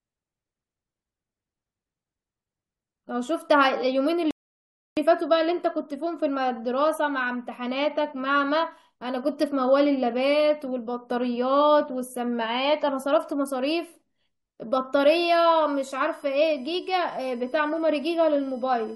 لو شفت ه- اليومين اللي فاتوا بقى اللي انت كنت فيهم في الم- الدراسة مع امتحاناتك مع ما انا كنت في موال اللابات والبطاريات والسماعات انا صرفت مصاريف بطارية مش عارفة ايه جيجا اه، بتاع ميموري جيجا للموبايل